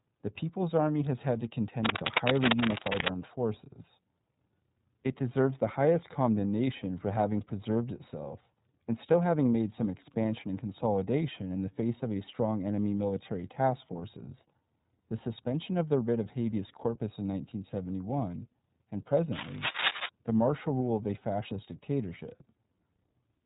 the People's Army has had to contend with a highly unified armed forces. It deserves the highest condemnation for having preserved itself and still having made some expansion and consolidation in the face of a strong enemy military task forces. The suspension of the writ of habeas corpus in 1971 and presently, the martial rule of a fascist dictatorship.